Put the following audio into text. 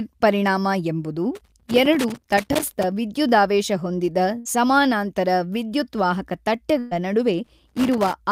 ಪರಿಣಾಮ ಎಂಬುದು ಎರಡು ತಠಸ್ಥ ವಿದ್ಯುದಾವೇಶ ಹೊಂದಿದ ಸಮಾನಾಂತರ ವಿದ್ಯುತ್ವಾಹಕ ತಟ್ಟೆಗಳ ನಡುವೆ ಇರುವ